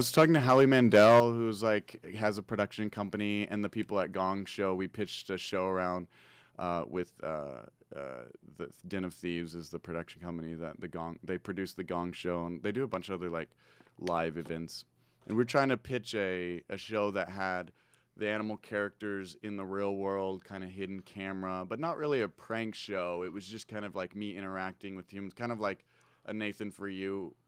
was talking to Howie Mandel, who's like has a production company, and the people at Gong Show. We pitched a show around uh, with uh, uh, the Den of Thieves is the production company that the Gong they produce the Gong Show, and they do a bunch of other like live events. And we're trying to pitch a a show that had the animal characters in the real world, kind of hidden camera, but not really a prank show. It was just kind of like me interacting with humans, kind of like a Nathan for you